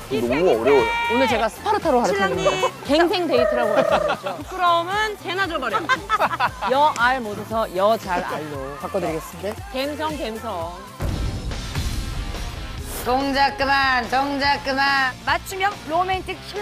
너무 어려워요. 오늘 제가 스파르타로 가르쳤는데 갱생 데이트라고 가르쳐드렸죠. 부끄러움은 제나 줘버려. 여 알 못해서 여 잘 알로 바꿔드리겠습니다. 네. 갬성 갬성. 동작 그만, 동작 그만. 맞춤형 로맨틱